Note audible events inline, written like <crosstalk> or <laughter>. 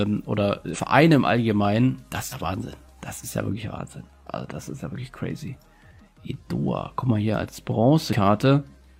ähm, oder Vereine im Allgemeinen, das ja Wahnsinn das ist ja wirklich Wahnsinn. Also das ist ja wirklich crazy. Edoa, guck mal hier als Bronzekarte. <laughs>